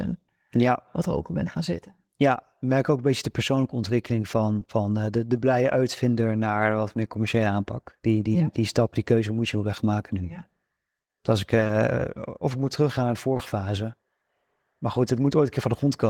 ja. wat hoger bent gaan zitten. Ja, merk ook een beetje de persoonlijke ontwikkeling van, van de, de blije uitvinder naar wat meer commerciële aanpak. Die, die, die stap, die keuze moet je wel wegmaken nu. Ja. Dus ik, eh, of ik moet teruggaan naar de vorige fase. Maar goed, het moet ooit een keer van de grond